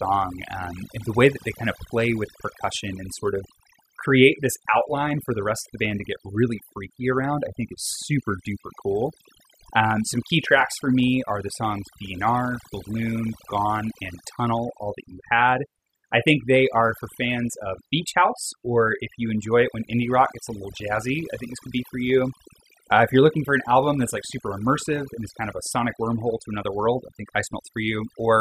song. Um, and the way that they kind of play with percussion and sort of create this outline for the rest of the band to get really freaky around, I think is super duper cool. Um, some key tracks for me are the songs BNR, Balloon, Gone, and Tunnel, All That You Had. I think they are for fans of Beach House, or if you enjoy it when indie rock gets a little jazzy, I think this could be for you. Uh, if you're looking for an album that's like super immersive and is kind of a sonic wormhole to another world, I think Ice Melt's for you. Or